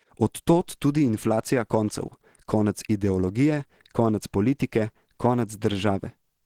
Od tod tudi inflacija koncev: 'konec ideologije', 'konec politike', 'konec države'.